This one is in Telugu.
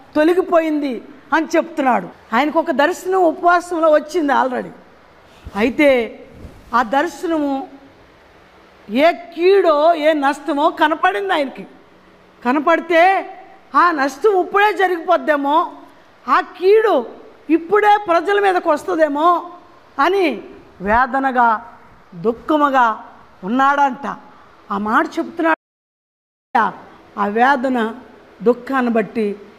తొలగిపోయింది అని చెప్తున్నాడు ఆయనకు ఒక దర్శనం ఉపవాసంలో వచ్చింది ఆల్రెడీ అయితే ఆ దర్శనము ఏ కీడో ఏ నష్టమో కనపడింది ఆయనకి కనపడితే ఆ నష్టం ఇప్పుడే జరిగిపోద్దేమో ఆ కీడు ఇప్పుడే ప్రజల మీదకు వస్తుందేమో అని వేదనగా దుఃఖముగా ఉన్నాడంట ఆ మాట చెప్తున్నాడు ఆ వేదన దుఃఖాన్ని బట్టి